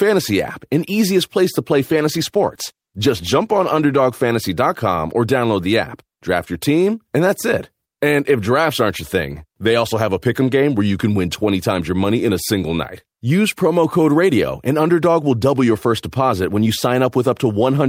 fantasy app and easiest place to play fantasy sports. Just jump on UnderdogFantasy.com or download the app, draft your team, and that's it. And if drafts aren't your thing, they also have a pick'em game where you can win 20 times your money in a single night. Use promo code RADIO, and Underdog will double your first deposit when you sign up with up to